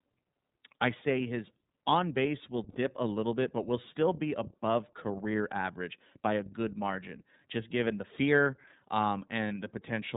I say his on base will dip a little bit, but will still be above career average by a good margin, just given the fear um, and the potential